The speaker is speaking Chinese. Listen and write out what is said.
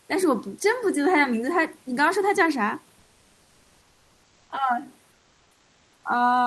但是我不真不记得他叫名字。他，你刚刚说他叫啥？哦